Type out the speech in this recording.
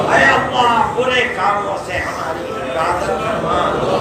اے اللہ برے کاموں سے ہماری حفاظت فرما